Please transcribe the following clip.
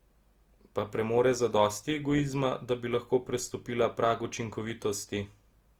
Pa premore zadosti egoizma, da bi lahko prestopila prag učinkovitosti?